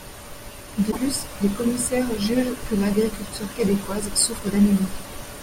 De plus, les commissaires jugent que l'agriculture québécoise souffre d'anémie.